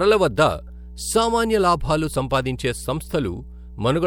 ధరల వద్ద సామాన్య లాభాలు సంపాదించే సంస్థలు